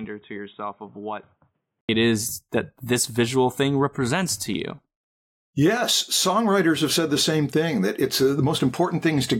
to yourself of what it is that this visual thing represents to you Yes, songwriters have said the same thing that it's uh, the most important thing is to